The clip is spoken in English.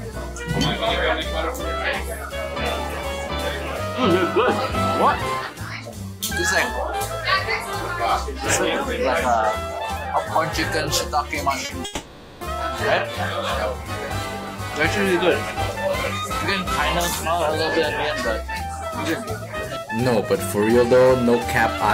Mm, good. What? This thing. It's like a, a pork chicken shiitake mushroom right? they actually really good. You can kind of smell a little bit at the end, but no, but for real though, no cap